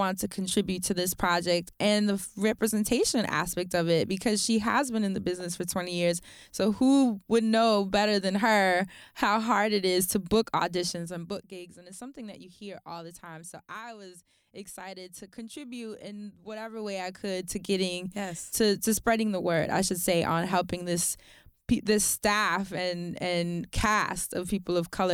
want to contribute to this project and the representation aspect of it because she has been in the business for 20 years. So who would know better than her how hard it is to book auditions and book gigs and it's something that you hear all the time. So I was excited to contribute in whatever way I could to getting yes. to to spreading the word, I should say, on helping this this staff and and cast of people of color